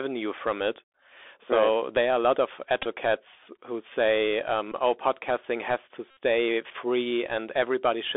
revenue from it. So right. there are a lot of advocates who say, um, "Oh, podcasting has to stay free, and everybody should